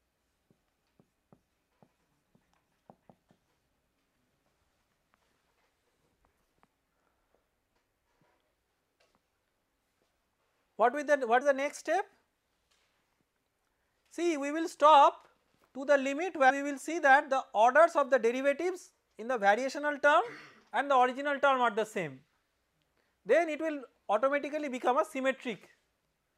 What, with the, what is the next step? See we will stop to the limit where we will see that the orders of the derivatives in the variational term and the original term are the same. Then it will automatically become a symmetric